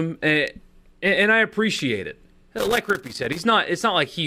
and, I appreciate it. Uh, like Rippy said, he's not. It's not like he's